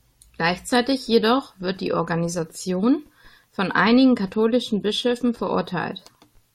Gleichzeitig jedoch wird die Organisation von einigen katholischen Bischöfen verurteilt.